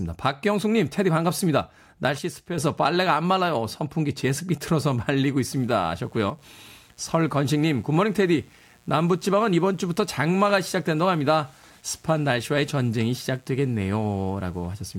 박경숙님, 테디 반갑습니다. 날씨 습해서 빨래가 안 말라요. 선풍기 제습기 틀어서 말리고 있습니다. 하셨고요. 설건식님, 굿모닝 테디. 남부지방은 이번 주부터 장마가 시작된다고 합니다. 습한 날씨와의 전쟁이 시작되겠네요. 라고 하셨습니다.